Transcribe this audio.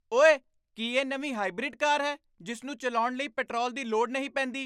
ਓਏ! ਕੀ ਇਹ ਨਵੀਂ ਹਾਈਬ੍ਰਿਡ ਕਾਰ ਹੈ ਜਿਸ ਨੂੰ ਚਲਾਉਣ ਲਈ ਪੈਟਰੋਲ ਦੀ ਲੋੜ ਨਹੀਂ ਪੈਂਦੀ